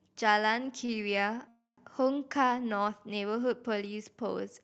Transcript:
Jalan Keria Hong Kah North Neighbourhood Police Post